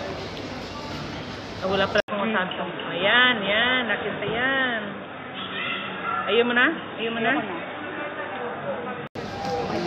wala pala tong hmm. santo ayan yan nakita yan Ayaw mo na Ayaw mo na